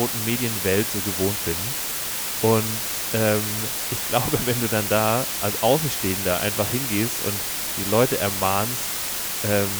Medienwelt so gewohnt bin. Und ähm, ich glaube, wenn du dann da als Außenstehender einfach hingehst und die Leute ermahnst, ähm,